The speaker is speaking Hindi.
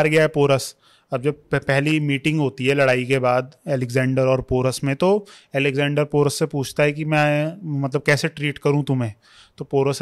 गया है पोरस अब जब पहली मीटिंग होती है लड़ाई के बाद एलेक्जेंडर और पोरस में तो एलेक्जेंडर पोरस से पूछता है कि मैं मतलब कैसे ट्रीट करूं तुम्हें तो पोरस